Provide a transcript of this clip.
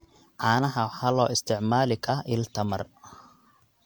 Caanaha waxa loo isticmaali karaa il tamar.